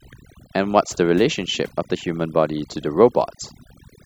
and what's the relationship of the human body to the robot